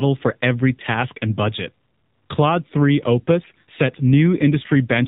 for every task and budget. Claude 3 Opus sets new industry